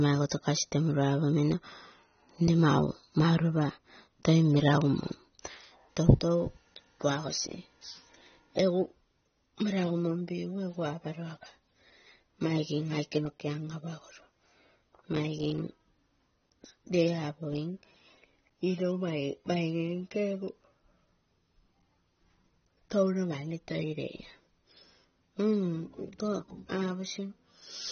maigo tokaz temuro apomino nne mauropa toi meragumom toitou puagosi egu meragumonpigu apomino aga maigim aike noke an apagoro, maigim nere apogim irou touno mani toi lei mm iko aposi.